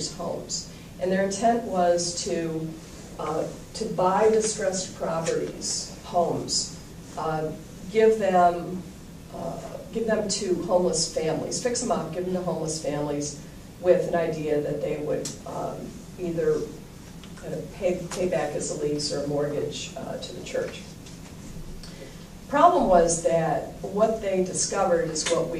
Homes, and their intent was to uh, to buy distressed properties, homes, uh, give them uh, give them to homeless families, fix them up, give them to homeless families with an idea that they would um, either kind of pay, pay back as a lease or a mortgage uh, to the church problem was that what they discovered is what we